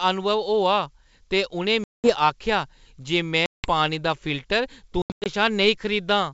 अनुभव होआ ते उʼनें आखेआ जे में पानी दा फिल्टर तुंʼदे शा नेईं खरीदां।